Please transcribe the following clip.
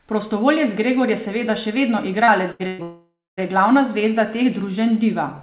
Prostovoljec Gregor je seveda še vedno igralec Gregor, je glavna zvezda teh druženj Diva.